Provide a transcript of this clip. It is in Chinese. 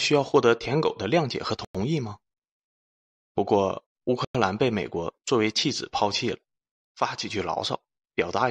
需要获得舔狗的谅解和同意吗？不过，乌克兰被美国作为弃子抛弃了。发几句牢骚，表达一